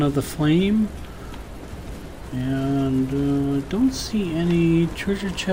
of the Flame. And uh, don't see any treasure